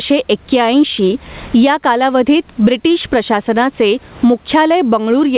एक्याऐंशी या कालावधीत ब्रिटिश प्रशासनाचे मुख्यालय बंगळूर